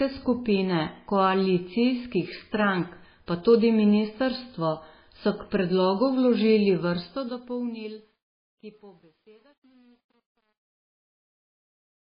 skupine koalicijskih strank, pa tudi ministrstvo so k predlogu vložili vrsto dopolnil, ki po besedah ministrice natančneje